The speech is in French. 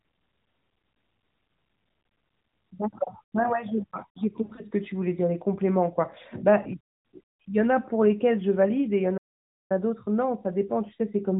ouais, ouais, j'ai j'ai compris ce que tu voulais dire, les compléments, quoi. Bah, il y en a pour lesquels je valide et il y en a d'autres, non, ça dépend. Tu sais, c'est comme